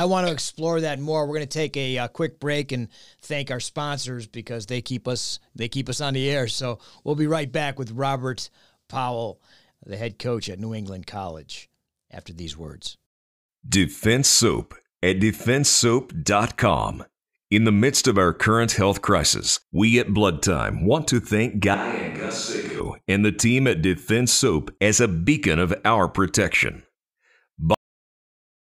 want to explore that more. We're going to take a, a, uh, quick break and thank our sponsors because they keep us they keep us on the air. So we'll be right back with Robert Powell, the head coach at New England College, after these words. Defense Soap at defensesoap.com. In the midst of our current health crisis, we at Blood Time want to thank Guy and Gus Seiko and the team at Defense Soap as a beacon of our protection body